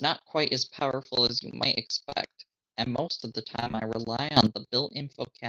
not quite as powerful as you might expect, and most of the time I rely on the built-in